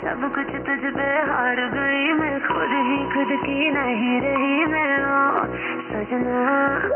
तुझ पे हार गई मैं खुद ही खुद की नहीं रही मैं ओ सजना